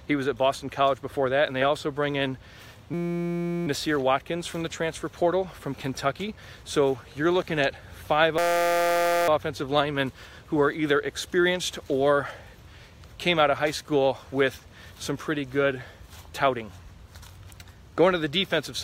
He was at Boston College before that, and they also bring in Nasir Watkins from the transfer portal from Kentucky. So you're looking at five offensive linemen who are either experienced or came out of high school with some pretty good touting. Going to the defensive